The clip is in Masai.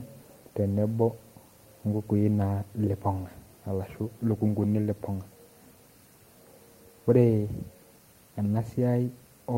tenebo onkukui naa lipong'a arashu lukunkuni lipong'a. Ore enasiai